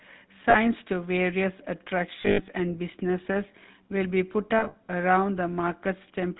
signs to various attractions and businesses will be put up around the market's temporary